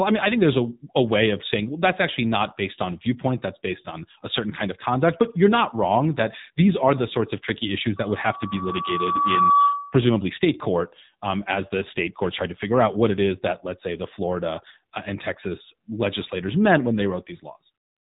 i mean i think there's a, a way of saying well that's actually not based on viewpoint that's based on a certain kind of conduct but you're not wrong that these are the sorts of tricky issues that would have to be litigated in presumably state court um, as the state courts tried to figure out what it is that let's say the florida uh, and Texas legislators meant when they wrote these laws.